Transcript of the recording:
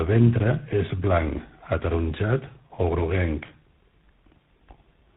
ventre és blanc, ataronjat o groguenc.